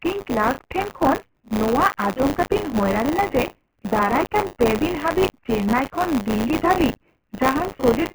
booking clerk ᱴᱷᱮᱱ ᱠᱷᱚᱱ ᱢᱚᱣᱟ ᱟᱸᱡᱚᱢ ᱠᱟᱛᱮᱧ ᱦᱚᱭᱨᱟᱱ ᱮᱱᱟ ᱡᱮ, ᱫᱟᱨᱟᱭᱠᱟᱱ ᱯᱮ ᱫᱤᱱ ᱦᱟᱹᱵᱤᱡ ᱪᱮᱱᱱᱟᱭ ᱠᱷᱚᱱ ᱫᱤᱞᱞᱤ ᱫᱷᱟᱹᱵᱤᱡ ᱡᱟᱦᱟᱱ ᱥᱚᱡᱷᱮ